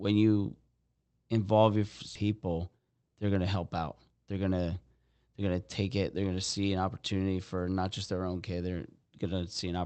you involve people, they're going to help out they're gonna they're gonna take it. They're gonna see an opportunity for not just their own kid. They're gonna see an